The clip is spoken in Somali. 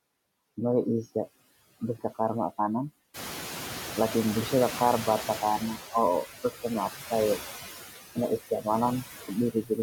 magacisa dadka qaar ma aqanan lakin bulshada qaar ba taqana oo dadka marakatay inay isticmalan kudirigalisa